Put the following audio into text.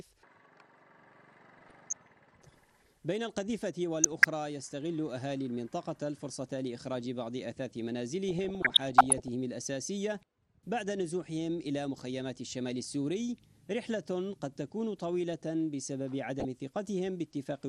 بين القذيفة والأخرى يستغل أهالي المنطقة الفرصة لإخراج بعض أثاث منازلهم وحاجياتهم الأساسية بعد نزوحهم إلى مخيمات الشمال السوري رحلة قد تكون طويلة بسبب عدم ثقتهم باتفاق